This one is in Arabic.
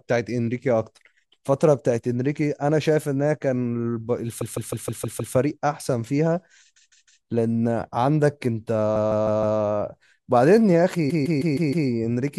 بتاعت انريكي اكتر الفترة بتاعت انريكي انا شايف انها كان الب- الفريق احسن فيها لان عندك انت بعدين يا اخي انريكي